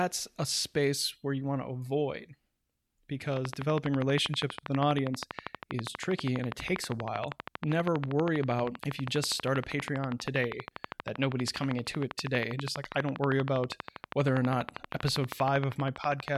that's a space where you want to avoid because developing relationships with an audience is tricky and it takes a while. Never worry about if you just start a Patreon today that nobody's coming into it today. Just like I don't worry about whether or not episode five of my podcast